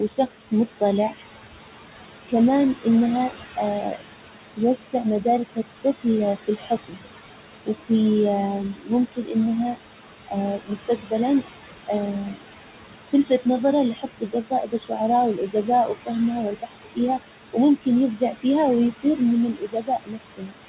وشخص مطلع كمان انها توسع مدارك الطفل في الحفظ وفي ممكن انها مستقبلا تلفت نظره لحفظ جصائد الشعراء والادباء وفهمها والبحث فيها وممكن يبدع ويصير من الادباء نفسهم.